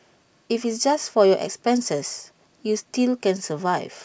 if it's just for your expenses you still can survive